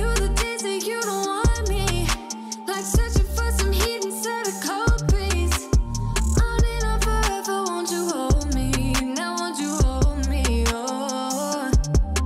you the days that you don't want me, like searching for some heat instead of cold. Oh?